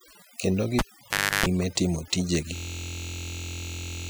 kendo nyime timo tijegi